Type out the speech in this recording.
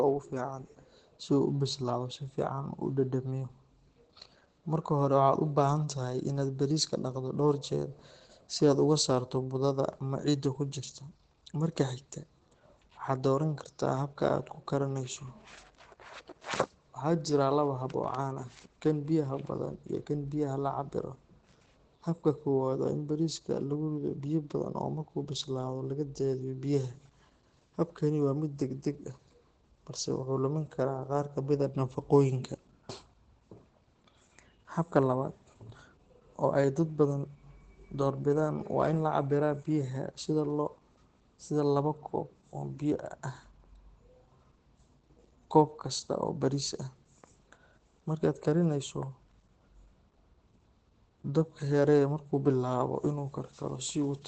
ugu fiican si uu u bislaado si fiican oo u dhadhamiyo. Marka hore, waxaad u baahan tahay in aad bariska dhaqdo dhowr jeer si aad uga saarto budada ama ciidda ku jirta. Marka xigta, waxaad dooran kartaa habka aad ku karinayso; waxaa jira laba hab oo caan ah: kan biyaha badan iyo kan biyaha la cabbiro. Habka koowaad waa in bariska lagu riddo biyo badan oo marka uu bislaado laga daadiyo biyaha. Habkani waa mid degdeg ah, balse wuxuu lumin karaa qaar ka mid ah nafaqooyinka. Habka labaad, oo ay dad badan door bidaan, waa in la cabbiraa biyaha sida labo koob oo biyo ah koob kasta oo bariis ah. Markaad kariyeyso, dabka yaree marka uu bilaabo inuu karkaro si uu si